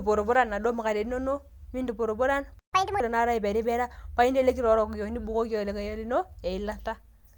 nintupurupuran inaduo mukateni inonok nintupurupuran paa itumoki tenakata aiperipera paa inteleki taa orokiyok nibukoki orokiyok lino eilata.